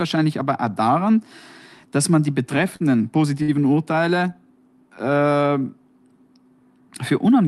wahrscheinlich aber auch daran, dass man die betreffenden positiven Urteile äh, für